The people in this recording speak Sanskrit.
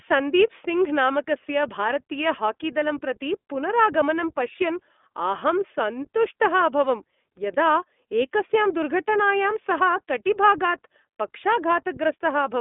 सन्दीप् सिङ्घ् नामकस्य भारतीयहाकीदलं प्रति पुनरागमनं पश्यन् अहं सन्तुष्टः अभवं, यदा एकस्यां दुर्घटनायां सः कटिभागात् पक्षाघातग्रस्तः अभवत्।